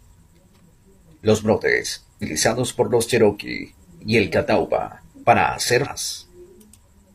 Los brotes utilizados por los Cheroqui y el Catawba para hacer flechas.